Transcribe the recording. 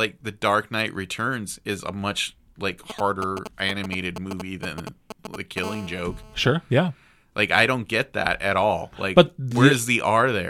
like the Dark Knight Returns is a much like harder animated movie than the Killing Joke. Sure. Yeah. Like I don't get that at all. Like, but the, where's the R there?